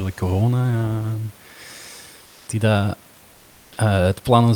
corona. Eh, die dat, het plannen